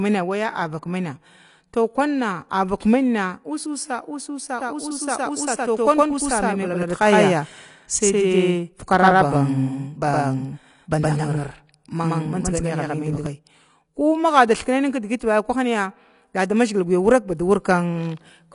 avakmina to avakmina takiya uusa uusa ussa maidagal dagala tihayaiya fikara ban dangir, kuma ghada thkne nin digit vakhahya dadamazgila da wurka badwurg